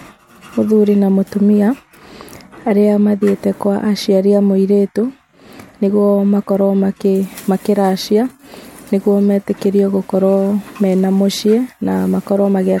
mũthuri na mũtumia, arĩa mathiĩte kwa aciari a mũirĩtu, nĩguo makorwo makĩracia, nĩguo metĩkĩrio makorwo mena mũciĩ, na makorwo magĩaka